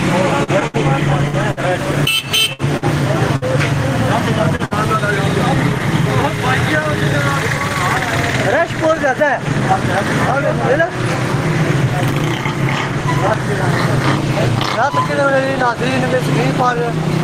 rush बहुत ज़्यादा है हाँ, नाजरीन में स्क्रीन पर